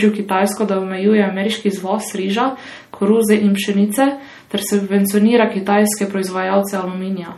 Kitajsko, da omejuje ameriški izvoz riža, koruze in pšenice ter subvencionira kitajske proizvajalce aluminija.